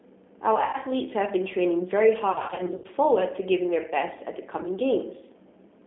our athletes have been training very hard and look forward to giving their best at the coming games